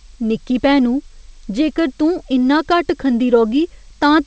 निक्की भैनु, जेकर तूं इन्ना घट्ट खंदी रौह्गी तां